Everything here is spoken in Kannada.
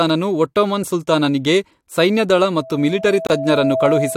ಸುಲ್ತಾನನು ಒಟ್ಟೋಮನ್ ಸುಲ್ತಾನನಿಗೆ ಸೈನ್ಯದಳ ಮತ್ತು ಮಿಲಿಟರಿ ತಜ್ಞರನ್ನು ಕಳುಹಿಸಲು